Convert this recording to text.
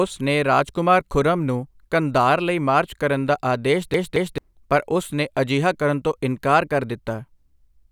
ਉਸ ਨੇ ਰਾਜਕੁਮਾਰ ਖੁਰਮ ਨੂੰ ਕੰਧਾਰ ਲਈ ਮਾਰਚ ਕਰਨ ਦਾ ਆਦੇਸ਼ ਪਰ ਉਸ ਨੇ ਅਜਿਹਾ ਕਰਨ ਤੋਂ ਇਨਕਾਰ ਕਰ ਦਿੱਤਾ।